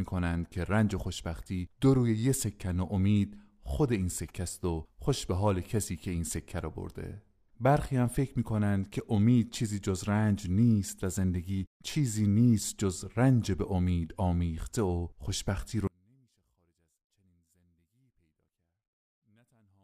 میکنند که رنج و خوشبختی دو روی یه سکن و امید خود این سکه است و خوش به حال کسی که این سکه رو برده برخی هم فکر میکنند که امید چیزی جز رنج نیست و زندگی چیزی نیست جز رنج به امید آمیخته و خوشبختی رو نمیشه خارج از چنین زندگی پیدا کرد نه تنها